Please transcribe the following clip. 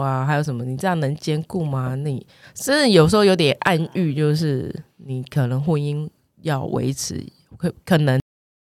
啊，还有什么，你这样能兼顾吗？你甚至有时候有点暗喻，就是你可能婚姻要维持，可可能